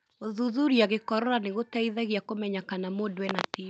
Gũthuthuria gĩkorora nĩgũteithagia kũmenya kana mũndũ ena TB.